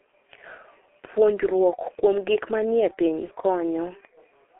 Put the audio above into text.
Puonjruok kuom gik manie piny konyo.